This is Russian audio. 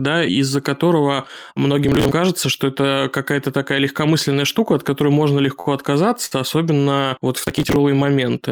да, из-за которого многим людям кажется, что это какая-то такая легкомысленная штука, от которой можно легко отказаться, особенно вот в такие тяжелые моменты.